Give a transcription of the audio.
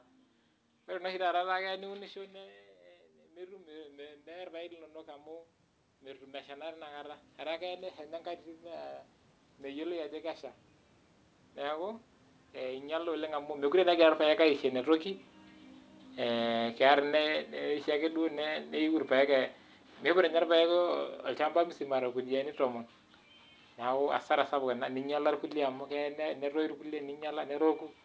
Ore naa oshi taata netaa keya niunisho never irpaek linonok amu metum mesha naa inakata. Etaa keya nesha enkata nimeyioloi ajo kesha. Neeku einyala oleng amu mekure egira irpaek aisho enetoki olee keya neisho ake irpaek duo, miiput ninye irpaek olchamba musima irkunuyiani tomon. Neeku hasara sapuk ena ninyala irkulie amu keya netoyu ninyala, neroku,